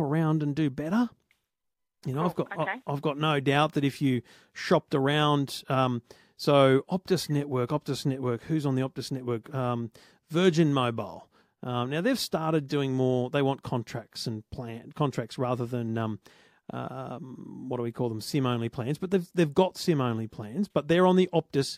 around and do better. You know, I've got okay. I, have got no doubt that if you shopped around, um, so Optus Network, Optus Network, who's on the Optus Network? Um, Virgin Mobile. Um, now they've started doing more. They want contracts and plan contracts rather than um, um, what do we call them SIM only plans. But they've they've got SIM only plans, but they're on the Optus